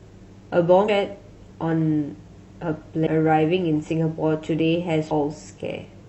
a bomb threat on a plane arriving in Singapore today has false scare